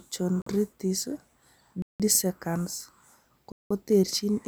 osteochondritis dissecans koterchin